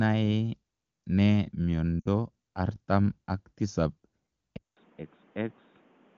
kinae nee miondoo artam ak tisap XXX ?